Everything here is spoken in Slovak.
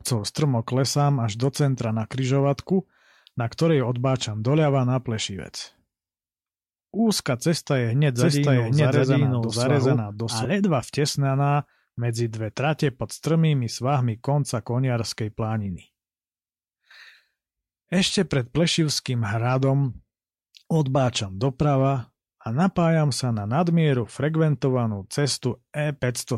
obcov strmo klesám až do centra na kryžovatku, na ktorej odbáčam doľava na Plešivec. Úzka cesta je hneď za dedinou zarezaná do svahu a ledva vtesnaná medzi dve trate pod strmými svahmi konca koniarskej plániny. Ešte pred Plešivským hradom odbáčam doprava a napájam sa na nadmieru frekventovanú cestu